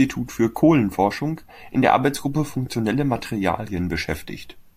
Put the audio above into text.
für Kohlenforschung in der Arbeitsgruppe "Funktionelle Materialien" beschäftigt.